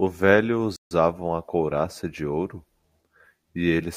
O velho usava uma couraça de ouro? e ele